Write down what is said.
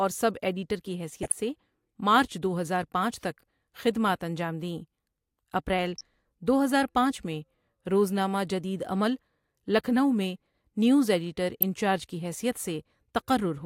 اور sub editor کی حیثیت سے مارچ دو ہزار پانچ تک خدمات انجام دیں اپریل دو ہزار پانچ میں روزنامہ جدید عمل، لکھنؤ میں نیوز ایڈیٹر ْانچارج کی حیثیت سےتقررہوا